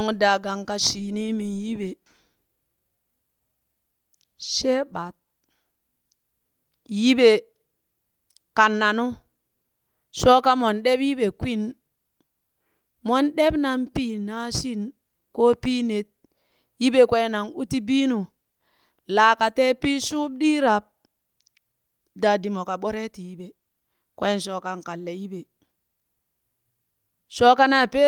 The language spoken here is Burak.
Nungdaagang ka shii niimin yiɓe she ɓad, yiɓe kannanu shoka mon ɓeb yiɓe kwin mon ɗebnan pii naashin koo piined yiɓe kwee nan u ti bii nu laa katee pii shubɗiirab, daadimo ka bore ti yiɓe kwen shoo kaŋ kanle yiɓe shoo ka na peere